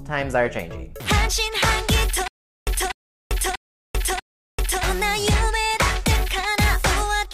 times are changing.